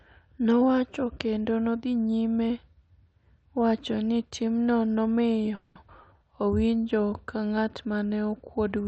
nowacho kendo nodhi nyime wacho ni tim no nomiyo owinjo ka ng'at mane okwod